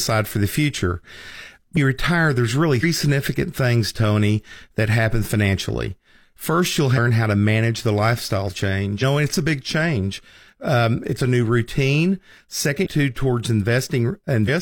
aside for the future. you retire, there's really significant things, Tony, that happen financially. First, you'll learn how to manage the lifestyle change. know, it's a big change. Um, it's a new routine. Second, attitude towards investing investment risk